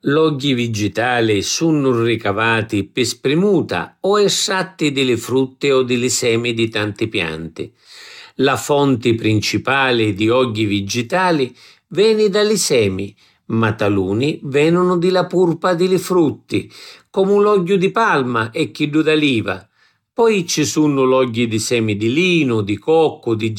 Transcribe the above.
L’ogghi vigitali sunnu ricavati pi sprimuta o estratti di li frutti o di li semi di tanti pianti. La fonti principali di ogghi vigitali veni da li semi, ma taluni venunu di la purpa di li frutti comu l’ogghiu di palma e chiddu d’aliva. Poi ci sunnu l’ogghi di semi di linu, di coccu, di